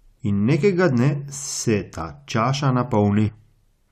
In nekega dne se ta čaša napolni.